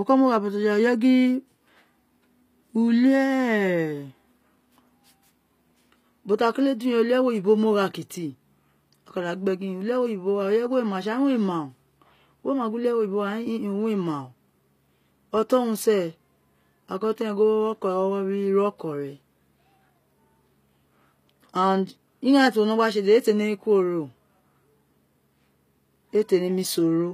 ubo ti a kele dun irẹyé uli-yibo mo gha kiti a ka da gin gbéè gin uli ewo-yibo wo gha o je gin wé ma sá an in owun éè mà o, ọtọn wun séè a gin ọtọn gin o wi ẹwo ira ọkọ rẹ and ighan rẹn ti wo no sé wé éè té nemi kuoro éè té nemi soro